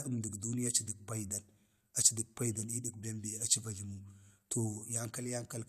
dək paidan iidək bem be aci va jləmu yau